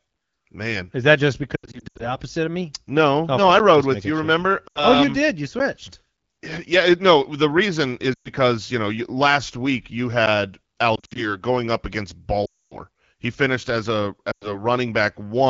Man, is that just because you do the opposite of me? No, okay, no, I rode with you. Sure. Remember? Um, oh, you um, did. You switched. Yeah, no. The reason is because you know you, last week you had Allgeier going up against Baltimore. He finished as a as running back one,